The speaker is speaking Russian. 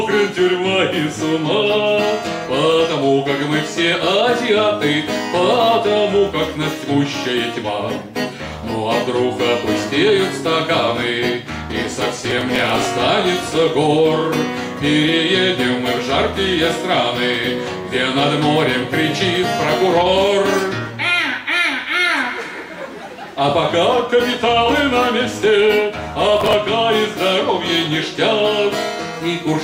похрен тюрьма и с ума, Потому как мы все азиаты, Потому как нас тьмущая тьма. Ну а вдруг опустеют стаканы, И совсем не останется гор, Переедем мы в жаркие страны, где над морем кричит прокурор. А пока капиталы на месте, а пока и здоровье ништяк. И курш